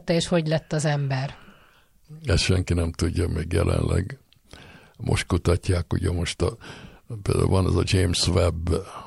és hogy lett az ember? Ezt senki nem tudja még jelenleg. Most kutatják, ugye most a, például van ez a James Webb